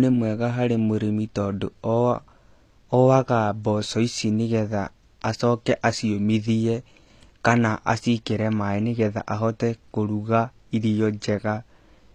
nĩ mwega harĩ mũrĩmi tondũ, oaga mboco ici nĩ getha acoke aciũmithie, kana aciĩkĩre maaĩ nĩ getha ahote kũruga irio njega.